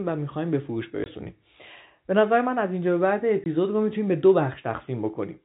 و میخوایم به فروش برسونیم به نظر من از اینجا به بعد اپیزود رو میتونیم به دو بخش تقسیم بکنیم